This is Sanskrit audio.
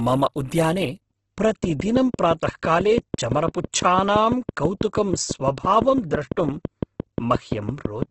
मम उद्याने प्रतिदिनं प्रातःकाले चमरपुच्छानां कौतुकं स्वभावं द्रष्टुं मह्यं रोचते।